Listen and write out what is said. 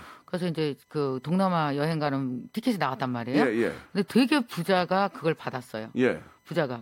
그래서 이제 그 동남아 여행 가는 티켓이 나왔단 말이에요. 예, 예. 근데 되게 부자가 그걸 받았어요. 예. 부자가.